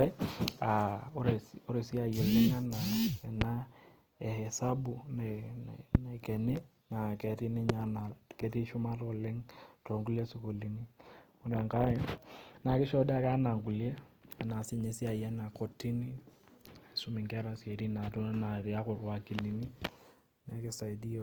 ,ore esiai oleng ena enaisabu naikeni naa ketii ninye shumata oleng toonkulie sukuluni, ore enkae naa kisho dei ake ana nkulie siininye ena kotini ,netum inkera siatin naa pee iyaku irwakilini neeku keisaidia